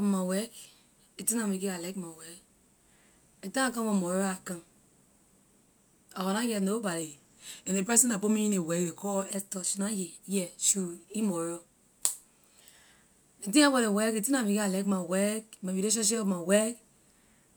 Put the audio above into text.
my work ley la make it I like my work ley time I come from monrovia I come I was na get nobody and ley person la put in ley work ley call esther, she na he- here she in monrovia. ley thing about ley work ley thing la make it I like my work my relationship with my work